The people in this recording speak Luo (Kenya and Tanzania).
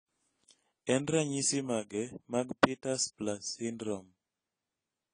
en ranyisi mage mag Peters plus syndrome?